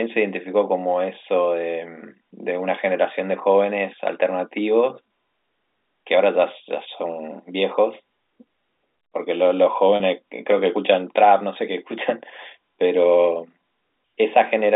se identificó como eso de, de una generación de jóvenes alternativos, que ahora ya, ya son viejos, porque lo- los jóvenes creo que escuchan trap, no sé qué escuchan, pero esa